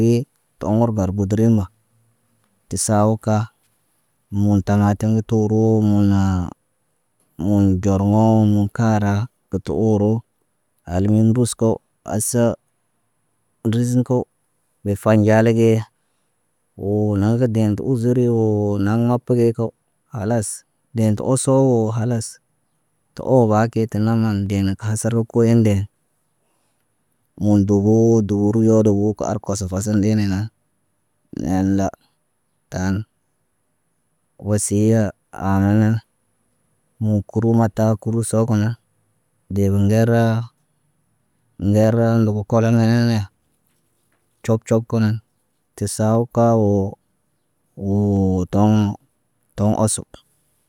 ɓi, ta oŋgar buduri nə. Tə saawuka, mun tamatim kə tooro mun naa. Mun ɟormoŋgo woo mun kaara kə tə ooro. Almuhim ruz ko hasa rizin ko, dee fa nɟala gee woo naŋg gə deen tə uzuri woo naŋg mapa ge kaw. Khalas deen tə oso woo khalas. Tə oobake tə naŋg naŋg deen nə hasarə kowenden. Mun dubuu, dubu riyo doboo ka arkos fasen ɗe nenən. Neen la taan wosiya, aana nan. Mokuru mata kuru soo kə na. Deeb ŋgeraa ŋgera dogo kolo nana nee. Cob cob kə nan tə sawuk ka woo. Woo toŋg, toŋg osupa.